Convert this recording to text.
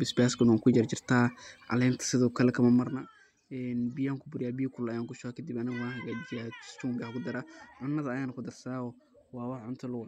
basbaska kujarjartaa calenta sidoo kale kamamarna een biyaan kuburiyaa biya kulul ayan kushubaa kadibna wan hagajiyaa chumbi ayan kudaraa cunada ayana kudarsadaa waa wax cunta lagu